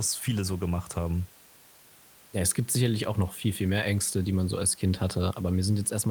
das viele so gemacht haben. Ja, es gibt sicherlich auch noch viel, viel mehr Ängste, die man so als Kind hatte. Aber mir sind jetzt erstmal